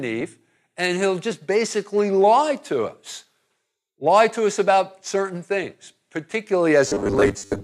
Eve, and he'll just basically lie to us, lie to us about certain things, particularly as it relates to